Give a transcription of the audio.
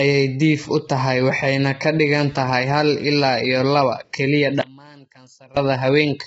ayey dhif u tahay waxayna ka dhigan tahay hal ila iyo lawa kaliya kansarrada haweenka.